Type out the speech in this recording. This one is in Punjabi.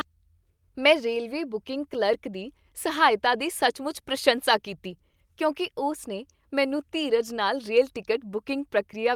ਮੈਂ ਰੇਲਵੇ ਬੁਕਿੰਗ ਕਲਰਕ ਦੀ ਸਹਾਇਤਾ ਦੀ ਸੱਚਮੁੱਚ ਪ੍ਰਸ਼ੰਸਾ ਕੀਤੀ ਕਿਉਂਕਿ ਉਸ ਨੇ ਮੈਨੂੰ ਧੀਰਜ ਨਾਲ ਰੇਲ ਟਿਕਟ ਬੁਕਿੰਗ ਪ੍ਰਕਿਰਿਆ